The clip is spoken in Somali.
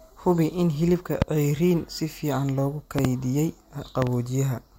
Hubi in hilibka ceeriin si fiican loogu kaydiyay qaboojiyaha.